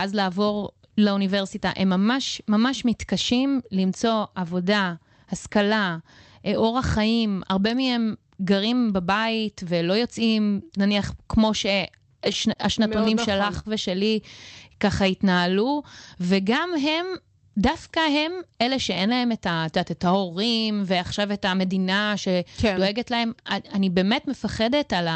לעבור לאוניברסיטה, הם ממש ממש מתקשים למצוא עבודה, השכלה, אה, אורח חיים, הרבה מהם גרים בבית ולא יוצאים, נניח, כמו ש... השנתונים נכון. שלך נכון. ושלי ככה התנהלו, וגם הם דווקא הם אלה שאין להם את, ה, את, את ההורים ועכשיו את המדינה כן. שדואגת כן. להם. אני באמת מפחדת על